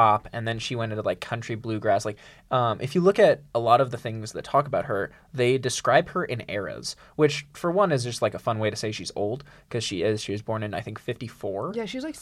pop, and then she went into like country bluegrass. Like, um, if you look at a lot of the things that talk about her, they describe her in eras, which for one is just like a fun way to say she's old because she is. She was born in I think fifty four. Yeah, she's like